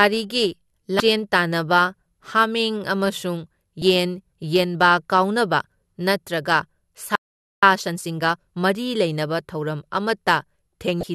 ꯒꯥꯔꯤꯒꯤ ꯂꯝꯖꯦꯟ ꯇꯥꯟꯅꯕ, ꯍꯥꯃꯦꯡ ꯑꯃꯁꯨꯡ ꯌꯦꯟ ꯌꯦꯟꯕꯥ ꯀꯥꯎꯅꯕ ꯅꯠꯇ꯭ꯔꯒ ꯁꯥ ꯁꯟꯁꯤꯡꯒ ꯃꯔꯤ ꯂꯩꯅꯕ ꯊꯧꯔꯝ ꯑꯃꯇ ꯊꯦꯡꯅꯈꯤꯗ꯭ꯔꯤ꯫